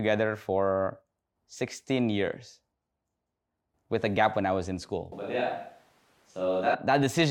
together for 16 years with a gap when I was in school. But yeah. So that that decision